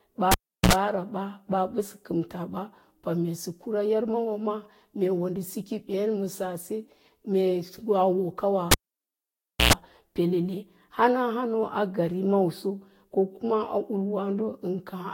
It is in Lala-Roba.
Ɓəɓə waraɓa, baa bəsə kamtaɓa para sə kura yarma maa me wo siki ɓéd ma saase, mee wawo kawo pelele. Hana hán óó a gari mawaso ko kama a urwááɗo ən káá